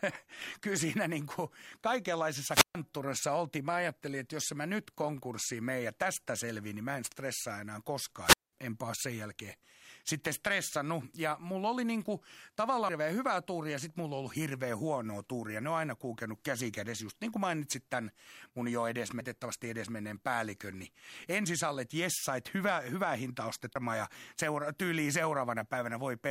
kyllä siinä niin kuin kaikenlaisessa kantturassa oltiin. Mä ajattelin, että jos mä nyt konkurssiin menen ja tästä selviin, niin mä en stressaa enää koskaan en paa sen jälkeen sitten stressannut. Ja mulla oli niin kuin, tavallaan hirveän hyvää tuuria ja sitten mulla on ollut hirveän huonoa tuuria. Ne on aina käsi kädessä, just niin kuin mainitsit tämän mun jo edesmenneen, valitettavasti edesmenneen päällikön, niin ensin sallet jes sait hyvä, hyvä hinta ostettu firma ja seura, tyyliin seuraavana päivänä voi